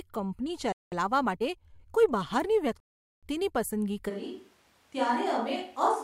company ચલાવવા માટે કોઈ બહારની વ્યક્તિની પસંદગી કરી, ત્યારે અમે